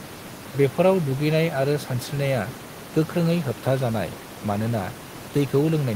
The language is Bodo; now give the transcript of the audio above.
बेफोराव दुगैनाय आरो सानस्रिनाया गोख्रोङै होबथा जानाय मानोना दैखौ लोंनायनि